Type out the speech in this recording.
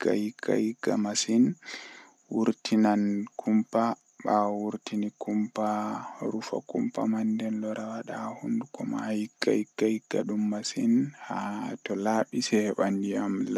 hoonde jweetati